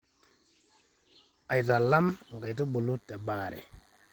aitalam inkaitubulu te baare